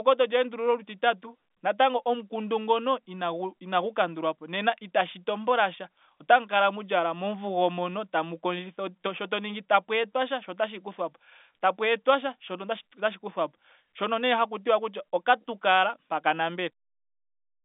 toli endulula olutitatu. natango omukundu ngono inagu inagu kandulwapo. Nena itashi tompola sha. otamu kala ashike momvugo mono tamu kondjitha. sho to ningi tapu etwasha. sho otashi kuthwapo. Tapu etwa sha. shono otashi kuthwapo. Shono nee hatu tiwa kutya oka tuka ashike mpa ka nambele.